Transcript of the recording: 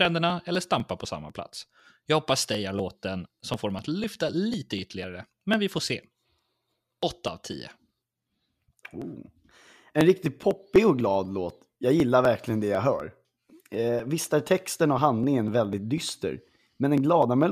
trenderna eller stampa på samma plats. Jag hoppas Stay är låten som får dem att lyfta lite ytterligare, men vi får se. 8 av 10. Oh. En riktigt poppig och glad låt. Jag gillar verkligen det jag hör. Eh, visst är texten och handlingen väldigt dyster, men den glada